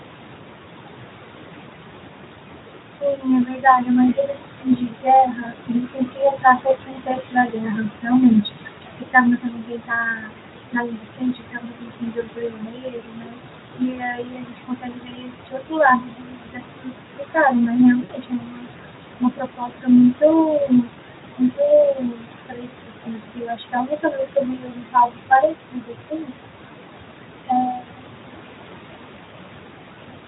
Sim, é verdade. A maioria desses filmes de guerra, ele sempre retratam o contexto da guerra, realmente. Tipo, o que está acontecendo com quem está na linha de frente, o que está acontecendo com quem virou prisioneiro, né? E aí a gente consegue ver esse outro lado do- das pessoas que ficaram, né? Realmente é uma, uma proposta muito, muito fresca, assim, eu diria. Eu acho que a única vez que eu vi um- algo parecido, assim, é aquele... Gente, como que é o